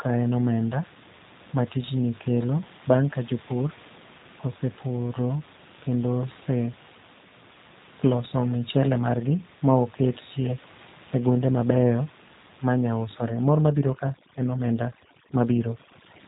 ka en omenda ma tij ni kelo bang' ka jopur osepuro kendo ose loso michele mar gi ma oketie ogunde mabeyo manya usore. Mor mabiro ka en omenda mabiro.